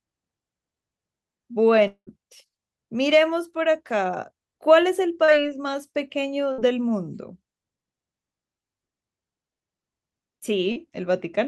Bueno, Miremos por acá. ¿Cuál es el país más pequeño del mundo? Sí, el Vaticano.